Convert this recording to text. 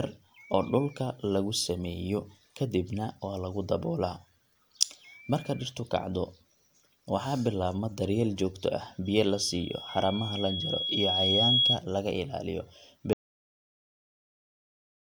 oo dhulka lagu sameeyo, kadibna waa lagu daboola. Marka dhirtu kacdo, waxaa bilaabma daryeel joogto ah—biyo la siiyo, haramaha la jaro, iyo cayayaanka laga ilaaliyo.